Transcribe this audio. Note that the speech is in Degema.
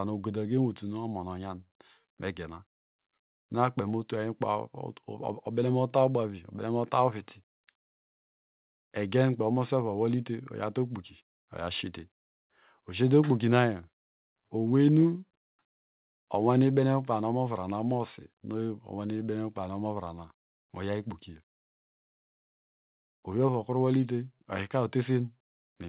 na ogadaga enwotu nu omonina onyan minakpeny natwayn ukpa obenemota ubavi obenemota uviti egen kpey omosi ovu owolyite oyawte okpoki oyasliete oshiete okpokinanyo owenu onwane benen ukpa nu omovram omosi nu onwanebenen ukpa nu omovram na moyaw ikpokiyo owiovu okuru owolyite oyika otesen